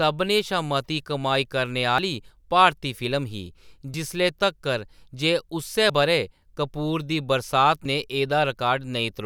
सभनें शा मती कमाई करने आह्‌‌‌ली भारती फिल्म ही, जिसले तक्कर जे उस्सै बʼरै कपूर दी 'बरसात' ने एह्‌‌‌दा रिकार्ड नेईं